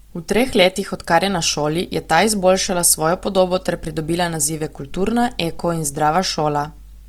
V treh letih, odkar je na šoli, je ta izboljšala svojo podobo ter pridobila nazive kulturna, eko in zdrava šola.